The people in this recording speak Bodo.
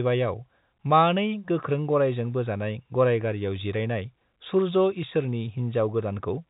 आव मानै गोख्रों गराइजों बोजानाय गराइ गारियाव जिरायनाय सूर्य ईसोरनि हिनजाव गोदानखौ